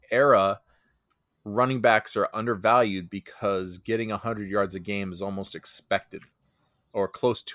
era, running backs are undervalued because getting 100 yards a game is almost expected or close